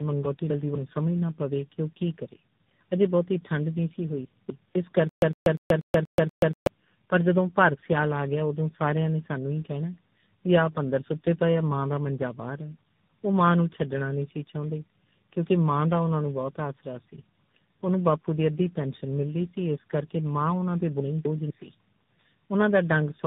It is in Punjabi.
ਮੰਗਲ ਦੀ ਵੋਟੀ ਨੂੰ ਸਮਝ ਨਾ ਪਵੇ ਕਿ ਉਹ ਕੀ ਕਰੇ ਅਜੇ ਬਹੁਤੀ ਠੰਡ ਨਹੀਂ ਸੀ ਹੋਈ ਇਸ ਕਰਕੇ ਪਰ ਜਦੋਂ ਭਰ ਸਿਆਲ ਆ ਗਿਆ ਉਦੋਂ ਸਾਰਿਆਂ ਨੇ ਸਾਨੂੰ ਹੀ ਕਹਿਣਾ ਵੀ ਆਪ ਅੰਦਰ ਸੁੱਤੇ ਪਏ ਆ ਮਾਂ ਦਾ ਮੰਜਾ ਬਾਹਰ ਹੈ ਉਹ ਮਾਂ ਨੂੰ ਛੱਡਣਾ ਨਹੀਂ ਸੀ ਚਾਹੁੰਦੇ ਕਿਉਂਕਿ ਮਾਂ ਦਾ ਉਹਨਾਂ ਨੂੰ ਬਹੁਤ ਆਸਰਾ ਸੀ ਉਹਨੂੰ ਬਾਪੂ ਦੀ ਅੱਧੀ ਪੈਨਸ਼ਨ ਮਿਲਦੀ ਸੀ ਇਸ ਕਰਕੇ ਮਾਂ ਉਹਨਾਂ ਦੇ ਬੋਝ ਨਹੀਂ ਸੀ ਉਹਨਾਂ ਦਾ ਡੰਗ